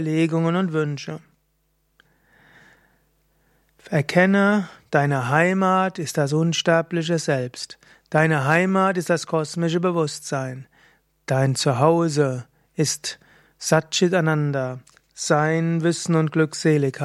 Überlegungen und Wünsche. Erkenne, deine Heimat ist das unsterbliche Selbst. Deine Heimat ist das kosmische Bewusstsein. Dein Zuhause ist Satchitananda, Sein, Wissen und Glückseligkeit.